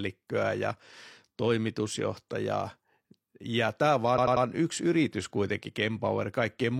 ja toimitusjohtajaa ja tämä on vain yksi yritys kuitenkin Kempower kaikkien